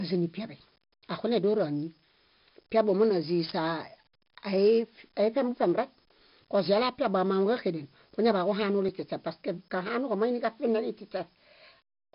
kázini piaḃi, áxunedoroañi. Piaḃi ómanazii saa iṗembuṗem rek, kozialeapiabo ámaŋuġaxeden, kuḃaniġuhanuliśiśe paske kahanuġo moiniġafineliśiśe.